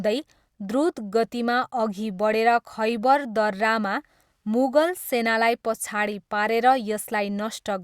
हुँदै द्रुत गतिमा अघि बढेर खैबर दर्रामा मुगल सेनालाई पछाडि पारेर यसलाई नष्ट